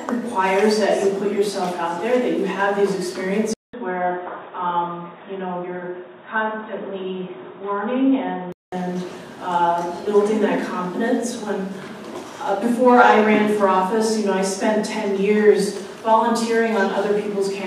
requires that you put yourself out there, that you have these experiences where um, you know you're constantly learning and and uh, building that confidence. When uh, before I ran for office, you know I spent 10 years volunteering on other people's